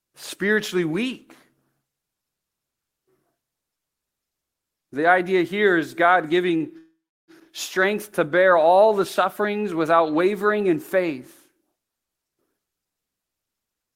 spiritually weak. The idea here is God giving strength to bear all the sufferings without wavering in faith.